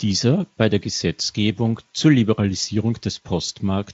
dieser bei der Gesetzgebung zur Liberalisierung des Postmarkts